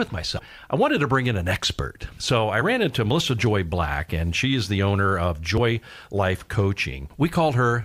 with myself? I wanted to bring in an expert. So I ran into Melissa Joy Black, and she is the owner of Joy Life Coaching. We call her